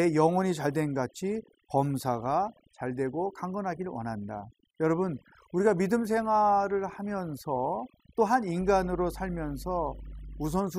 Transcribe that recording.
영혼이 잘된 같이 범사가 잘되고 강건하기를 원한다. 여러분, 우리가 믿음 생활을 하면서 또 한 인간으로 살면서 우선순위를